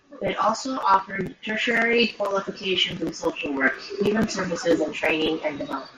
It also offered tertiary qualifications in social work, human services and training and development.